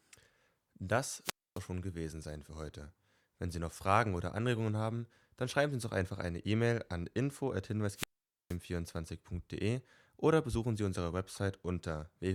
Das schon gewesen sein für heute. Wenn Sie noch Fragen oder Anregungen haben, dann schreiben Sie uns doch einfach eine E-Mail an info.hinweisgebersystem24.de oder besuchen Sie unsere Website unter